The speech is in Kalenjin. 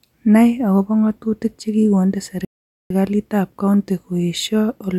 Nai akobo ng'atutik che kikonde serikalitab County koesho oldoishetab bandek che